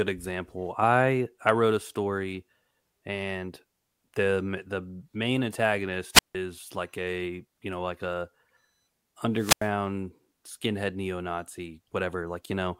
example. I I wrote a story, and the the main antagonist is like a you know like a underground skinhead neo-Nazi, whatever. Like you know,